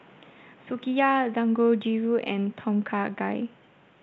Sukiyaki Dangojiru and Tom Kha Gai